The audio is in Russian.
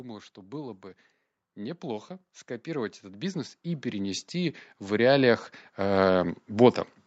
что было бы неплохо скопировать этот бизнес и перенести в реалиях э, бота.